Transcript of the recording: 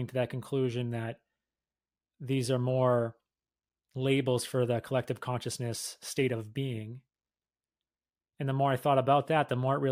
to that conclusion that these are more labels for the collective consciousness state of being and the more I thought about that, the more it really